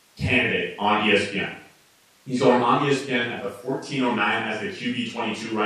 candidate on ESPN. He's going on ESPN at the 1409 as the QB 22 right